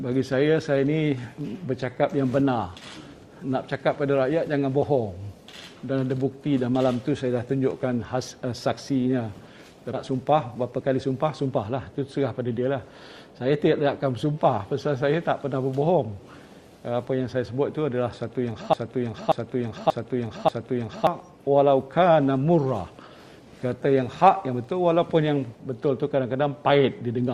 Bagi saya, saya ni bercakap yang benar. Nak cakap pada rakyat, jangan bohong. Dan ada bukti dah malam tu saya dah tunjukkan has, uh, saksinya. Tapi nak sumpah, berapa kali sumpah, sumpahlah. Itu serah pada dia lah. Saya tidak akan bersumpah pasal saya tak pernah berbohong. Eh, apa yang saya sebut itu adalah satu yang hak. walau kana murrah kata yang hak yang betul walaupun yang betul tu kadang-kadang pahit didengar.